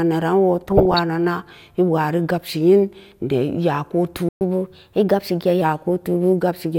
neran nwo tum-nwa-nanna iwo ri gabshi en yakotubu egabshige yakotubu, egabshige